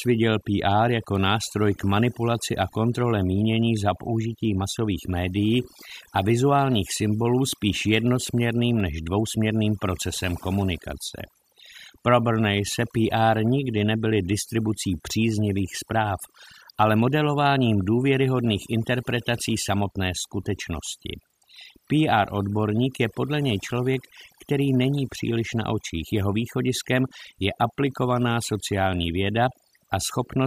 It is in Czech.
viděl PR jako nástroj k manipulaci a kontrole mínění za použití masových médií a vizuálních symbolů spíš jednosměrným než dvousměrným procesem komunikace. Pro Brnejse PR nikdy nebyly distribucí příznivých zpráv, ale modelováním důvěryhodných interpretací samotné skutečnosti. PR odborník je podle něj člověk, který není příliš na očích. Jeho východiskem je aplikovaná sociální věda a schopnost